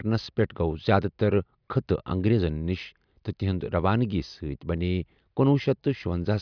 مرنَس پٮ۪ٹھ گوٚو زیادٕ تر خٕطہٕ انگریزن نِش تہٕ تہنٛدِ رَوانگی سۭتۍ بَنے کنۄہ شیتھ تہٕ شُۄنزَہَس